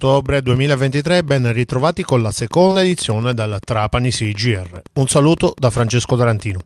ottobre 2023 ben ritrovati con la seconda edizione del Trapani CGR. Un saluto da Francesco Tarantino.